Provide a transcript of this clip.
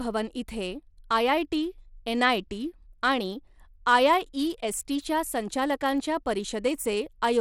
भवन इथे IIT, NIT आणि आयआयइएसटीच्या संचालकांच्या परिषदेचे